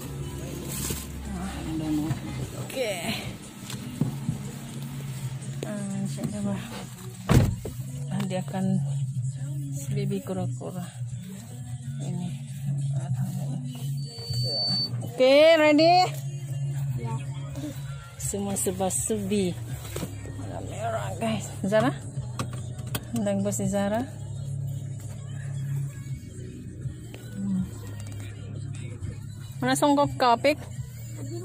Oke. okay ah, siyempre akan baby kura-kura ini oke okay, ready semua serba subi warna merah guys Zara undang bos Zara hmm. mana songkok kapik